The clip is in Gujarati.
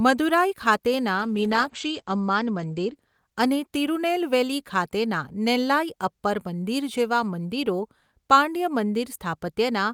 મદુરાઈ ખાતેના મીનાક્ષી અમ્માન મંદિર અને તિરુનેલવેલી ખાતેના નેલ્લાઇ અપ્પર મંદિર જેવા મંદિરો પાંડ્ય મંદિર સ્થાપત્યના